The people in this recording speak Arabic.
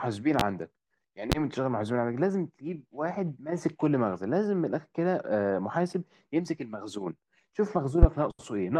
محاسبين عندك يعني ايه من تشغل محاسبين عندك لازم تجيب واحد ماسك كل مخزن لازم من الاخر كده آه، محاسب يمسك المخزون شوف مخزونك ناقصه ايه